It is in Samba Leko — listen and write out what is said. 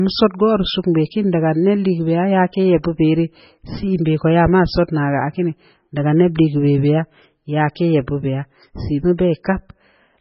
me suut goru suun bə kiin da ga ne le ye ya kii ya bubəri sii ən boku ya ma suut na a kiinii da ga niip de le bəbə ya kiya bu bəbə ya sii um bə kap